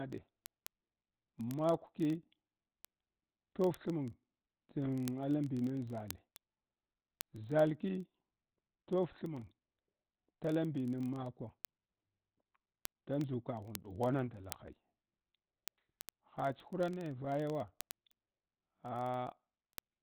makwki tof thmang tan alambinin zale, ʒalki tof thmang talambinin makwa da nzukaghun ɗughwana ndalahanya, ha tshura naya vayawa